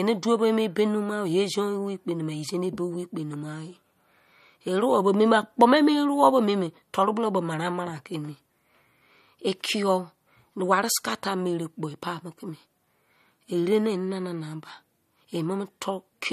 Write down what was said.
emi ebe kpo mummy hane yel zon wei kpo i numgjan ezini ebe owa i mingha akpo ma emis erewon bo toru bo maran maran ki emi wara scatter mo ere kpo ela kumo e, ere me emo nana na ba inomo ekiyou